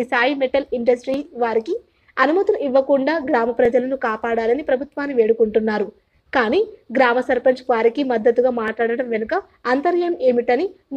Sai metal industry వారికి అనుమతులు ఇవ్వకుండా గ్రామ ప్రజలను కాపాడాలని ప్రభుత్వాన్ని వేడుకుంటున్నారు కానీ గ్రామ సర్పంచ్ వారికి మద్దతుగా మాట్లాడటం వెనుక అంతర్యం ఏమిటని